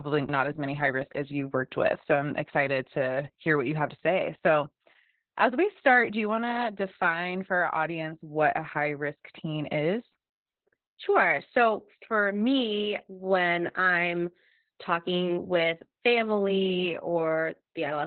probably not as many high risk as you've worked with. So I'm excited to hear what you have to say. So as we start, do you want to define for our audience what a high risk teen is? Sure. So for me, when I'm talking with family or the adolescents